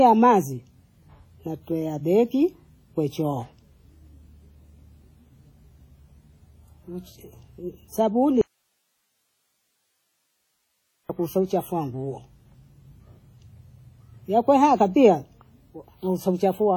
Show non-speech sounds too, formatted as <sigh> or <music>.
ya mazi natwea deki na chaa <hesitation> sabuni kufichafa nguo, ya kuehaka pia, ku- kusichafua